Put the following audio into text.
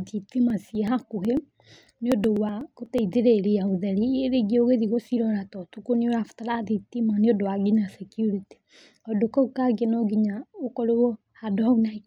thitima ciĩ hakuhĩ niũndũ wa gũteithĩrĩria ũtheri rĩngĩ ũgĩthi gũcirora ta ũtukũ rĩngĩ nĩũrabatara thitima nĩũndũ nginya wa securitĩ. Kaũndũ kau kangĩ no nginya ũkorwo handũ hau nĩ